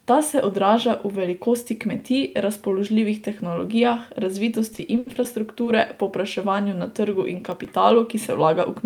Ta se odraža v velikosti kmetij, razpoložljivih tehnologijah, razvitosti infrastrukture, povpraševanju na trgu in kapitalu, ki se vlaga v